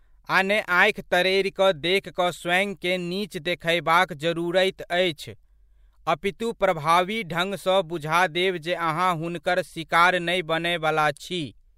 आ ने आँखि तरेरि कऽ देखि कऽ स्वयंकेँ नीच देखयबाक जरूरति अछि, अपितु प्रभावी ढंगसँ बुझा देब जे अहाँ हुनकर सिकार नहि बनयबला छी।